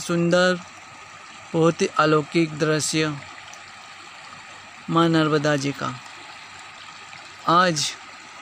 सुंदर बहुत ही अलौकिक दृश्य माँ नर्मदा जी का आज